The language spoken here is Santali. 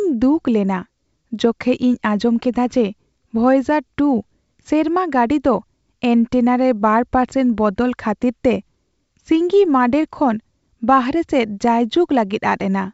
ᱫᱩᱠ ᱞᱮᱱᱟ ᱡᱚᱠᱷᱮᱡ ᱤᱧ ᱟᱸᱡᱚᱢ ᱠᱮᱫᱟ ᱡᱮ ᱵᱷᱚᱭᱮᱡᱟᱨᱼ᱒ ᱥᱮᱨᱢᱟ ᱜᱟᱹᱰᱤ ᱫᱚ ᱮᱹᱱᱴᱮᱱᱟ ᱨᱮ ᱒% ᱵᱚᱫᱚᱞ ᱠᱷᱟᱹᱛᱤᱨ ᱛᱮ ᱥᱤᱸᱜᱤ ᱢᱟᱺᱰᱮᱨ ᱠᱷᱚᱱ ᱵᱟᱦᱨᱮ ᱥᱮᱫ ᱡᱟᱭ ᱡᱩᱜᱽ ᱞᱟᱹᱜᱤᱫ ᱟᱫ ᱮᱱᱟ ᱾